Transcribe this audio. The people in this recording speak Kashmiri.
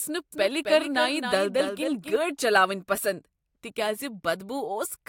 نہٕ پلیکرنائی دلدل کِنۍ گٲڑۍ چلإونۍ پسند تکیازِ بد بو اوس